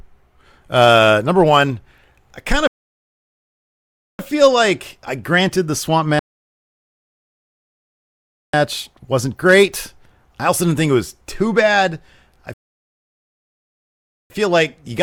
Uh, number one, I kind of feel like I granted the swamp match wasn't great. I also didn't think it was too bad. I feel like you